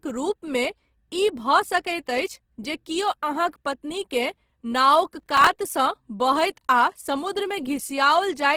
रूपमे ई भऽ सकैत अछि जे कियो अहाँक पत्नीकेँ नाओक कातसँ बहैत आ समुद्रमे घिसिआओल